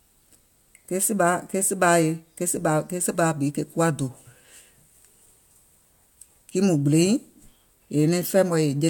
Ke sìɓaà, ke sìɓaà ye, ke sìɓaà bi kè kuwa dò, kiŋ mùŋ gbìlè nyiìŋ, è nyɛnɛŋ fɛɛ̀ mɔ̀ɛ̀ è